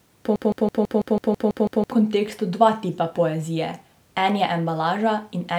Po kontekstu dva tipa poezije, en je embalaža in